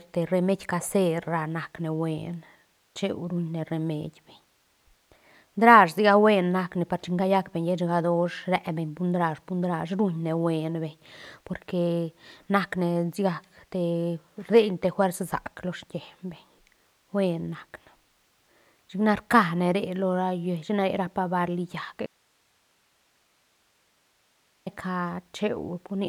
te remeid casér ra nac ne uen cheu ruñne remeid beñ ndrash sigac uen nacne china callac beñ llechga dosh rebeñ pur ndrash pur ndrash ruñne huen beñ porque nac ne sigac te rdieñne te fuers sac lo skien beñ uen nac ne chic na rcane re lo ra lliech na re rapa vali llaäc quega ca cheu pur nic